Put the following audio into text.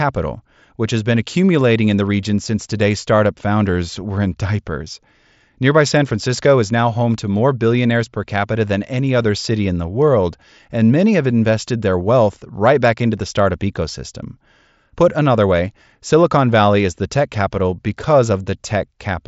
capital, which has been accumulating in the region since today's startup founders were in diapers. Nearby San Francisco is now home to more billionaires per capita than any other city in the world, and many have invested their wealth right back into the startup ecosystem. Put another way, Silicon Valley is the tech capital because of the tech capital.